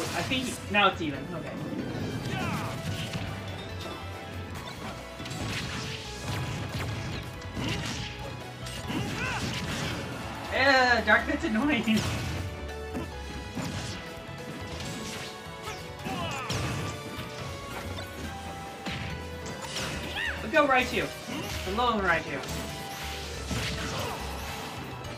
I think now it's even. Okay. Yeah, uh, Dark Knight's annoying. we go right Raichu. The right Raichu.